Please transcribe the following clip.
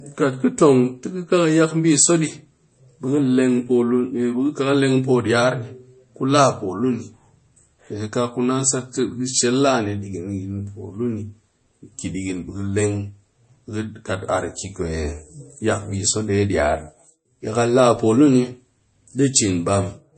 kat ki tong ti ki kaa ka yak biso be leng pulu ku la pu der ni ka ku na sat se be shel laa puu luu ni di chin bam